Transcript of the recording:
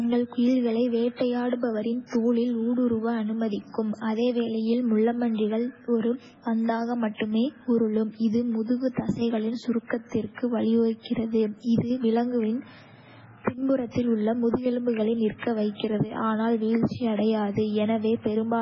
தங்கள் குயில்களை வேட்டையாடுபவரின் தோலில் ஊடுருவ அனுமதிக்கும் அதே வேளையில், முள்ளம்பன்றிகள் ஒரு பந்தாக மட்டுமே உருளும். இது முதுகு தசைகளின் சுருக்கத்திற்கு வழிவகுக்கிறது, இது விலங்கின் பின்புறத்தில் உள்ள முதுகெலும்புகளை நிற்க வைக்கிறது, ஆனால் வீழ்ச்சியடையாது. எனவே, பெரும்பாலான